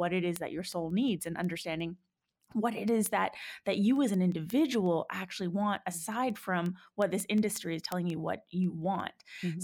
what it is that your soul needs and understanding what it is that that you as an individual actually want aside from what this industry is telling you what you want. Mm-hmm.